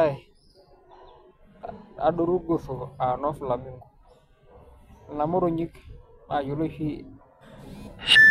adoru irgoso aa noo famingo. nena motonyik naayioloi oshi